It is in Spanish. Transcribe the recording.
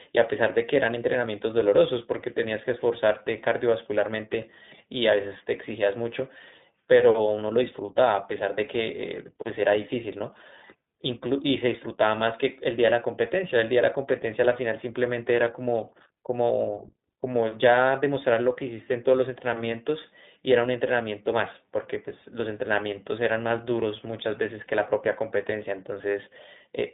y a pesar de que eran entrenamientos dolorosos porque tenías que esforzarte cardiovascularmente y a veces te exigías mucho pero uno lo disfruta a pesar de que eh, pues era difícil, ¿no? inclu- y se disfrutaba más que el día de la competencia. El día de la competencia, la final simplemente era como, como, como ya demostrar lo que hiciste en todos los entrenamientos y era un entrenamiento más, porque pues los entrenamientos eran más duros muchas veces que la propia competencia. Entonces, eh,